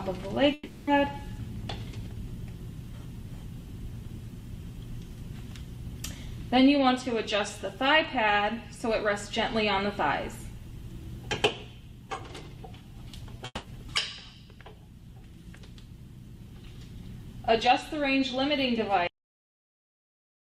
of the leg pad. Then you want to adjust the thigh pad so it rests gently on the thighs. Adjust the range limiting device